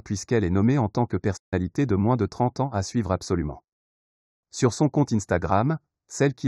puisqu'elle est nommée en tant que personnalité de moins de 30 ans à suivre absolument. Sur son compte Instagram, celle qui